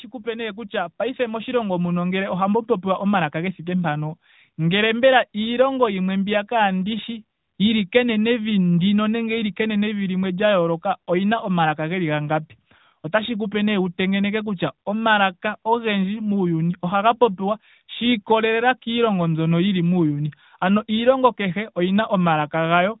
ku pe nee kutya paife ngele moshilongo muno ngele ohamu popiwa omalaka ge thike mpano. ngele mbela iilonngo yimwe mbiya kaandishi. yili kenenenvi ndino nenge kenenevi limwe lya yooloka. oyina omalaka geli gangapi? Otashi ku pe nee wu tengeneke kutya omalaka ogendji muuyuni ohaga popiwa shiikolelela kiilongo mbyono yili muuyuni. Ano iilongo kehe oyina omalaka gayo